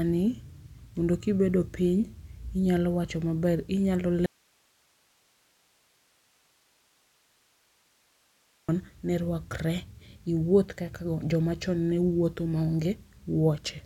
sani mondo kibedo piny inyalo wacho maber inyalo ne rwakre, iwuoth kaka joma chon ne wuotho ma onge wuoche.